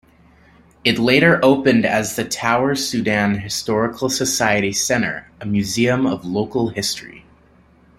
It later opened as the Tower-Soudan Historical Society Center, a museum of local history.